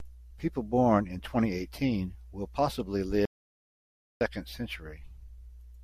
People born in twenty-eighteen will possibly live twenty-second century.